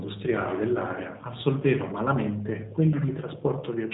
industriali dell'area assolveva malamente quelli di trasporto